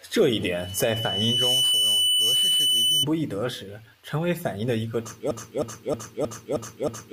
这一点在反应中所用格氏试剂并不易得时成为反应的一个主要